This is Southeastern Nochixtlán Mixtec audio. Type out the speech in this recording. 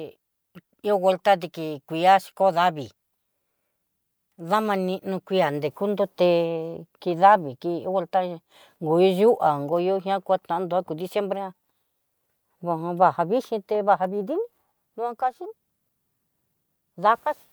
ihó vuelta diki kuilixhi kó davi, damani nukuan nde kundo té ki davii ki vuelta nguiyuá goyonya kuatando ku diciembre ja vixhi baja vi dini nguakanxhini dakaxi.